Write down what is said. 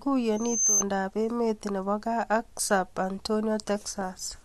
Ikuye itondoab emet nebo kaa ak Sab Antonio Texas